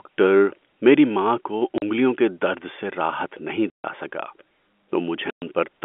doctor میری ماں کو انگلیوں کے درد سے راحت نہیں دلا سکا تو مجھے ان پر